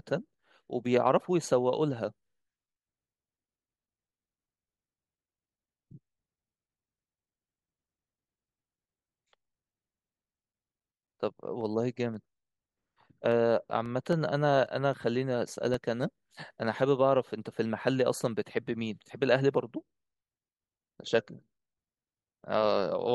وبيعرفوا يسوقوا لها طب والله جامد آه عامة أنا أنا خليني أسألك أنا أنا حابب أعرف أنت في المحل أصلا بتحب مين؟ بتحب الأهلي برضو؟ شكل آه